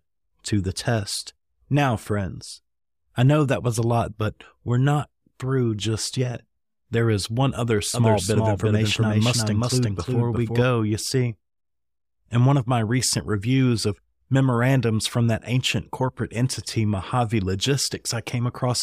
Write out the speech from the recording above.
to the test. Now, friends, I know that was a lot, but we're not through just yet. There is one other small bit of information I must include before we go, you see. In one of my recent reviews of memorandums from that ancient corporate entity Mojave Logistics, I came across